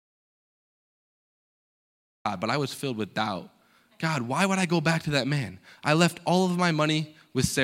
God, but I was filled with doubt. God, why would I go back to that man? I left all of my money with